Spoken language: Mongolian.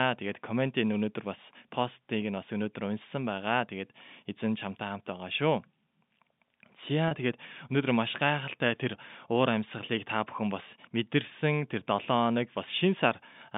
Тэгээд комментийн өнөөдөр бас постыг нь бас өнөөдөр унссан байгаа. Тэгээд эзэн чамтай хамт байгаа шүү. Зя тэгээд өнөөдөр маш гайхалтай тэр уур амьсгалыг та бүхэн бас мэдэрсэн тэр 7 хоног бас шин сар